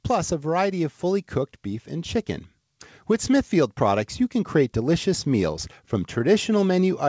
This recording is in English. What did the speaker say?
plus a variety of fully cooked beef and chicken. With Smithfield products, you can create delicious meals, from traditional menu items